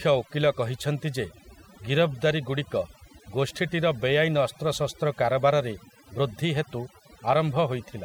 ଓକିଲ କହିଛନ୍ତି ଯେ ଗିରଫ୍‌ଦାରୀଗୁଡ଼ିକ, ଗୋଷ୍ଠୀଟିର ବେଆଇନ ଅସ୍ତ୍ରଶସ୍ତ୍ର କାରବାରରେ ବୃଦ୍ଧି ହେତୁ ଆରମ୍ଭ ହୋଇଥିଲା